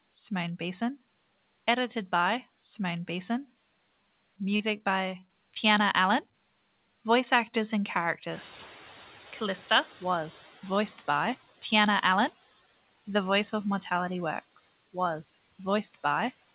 Simone Beeson, edited by Simone Beeson, music by Tiana Allen, voice actors and characters. Callista was voiced by Tiana Allen. The voice of Mortality Works was voiced by